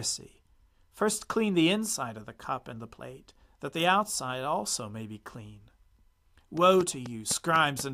Pharisee! First clean the inside of the cup and the plate, that the outside also may be clean. Woe to you, scribes and